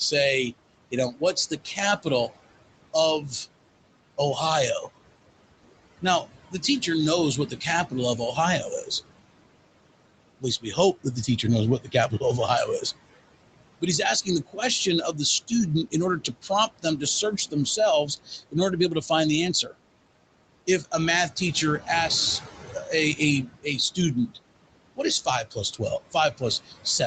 say, you know, what's the capital of Ohio? Now, the teacher knows what the capital of Ohio is. At least we hope that the teacher knows what the capital of Ohio is but he's asking the question of the student in order to prompt them to search themselves in order to be able to find the answer. If a math teacher asks a, a, a student, what is five plus 12, five plus seven?